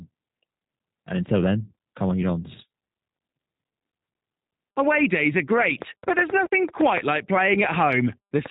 And until then, come on, you dons. Away days are great, but there's nothing quite like playing at home. The